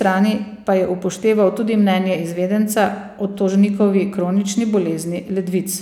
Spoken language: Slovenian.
strani pa je upošteval tudi mnenje izvedenca o tožnikovi kronični bolezni ledvic.